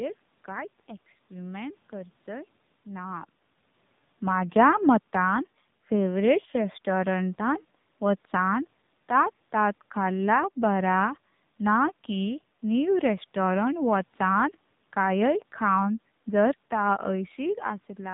कायत एक्सपेरिमेंट करचंय ना। माझ्या मायतं फेवरेट रेस्टॉरंट आनी वाचनं तात तात खल्लं बरा न की न्यू रेस्टॉरंट वाचनं कायं खांवनं जर ते ऐशिक आसलां